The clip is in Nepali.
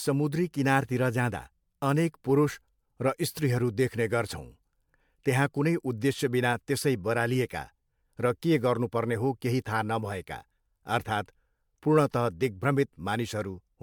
समुद्री किनारतिर जाँदा अनेक पुरुष र स्त्रीहरू देख्ने गछौँ, त्यहाँ कुनै उद्देश्यबिना त्यसै बरालिएका र के गर्नुपर्ने हो केही थाहा नभएका अर्थात् पूर्णतः दिग्भ्रमित मानिसहरू